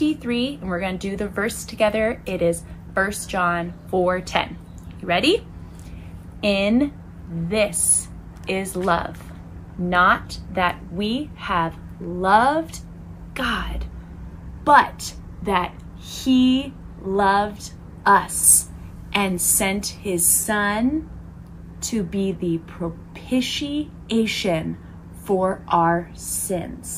23 and we're going to do the verse together. It is 1 John 4:10. You ready? In this is love, not that we have loved God, but that he loved us and sent his son to be the propitiation for our sins